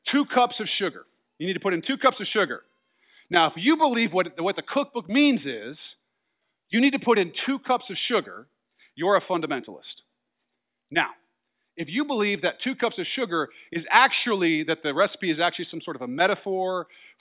two cups of sugar. You need to put in two cups of sugar. Now, if you believe what, what the cookbook means is you need to put in two cups of sugar, you're a fundamentalist. Now, if you believe that two cups of sugar is actually, that the recipe is actually some sort of a metaphor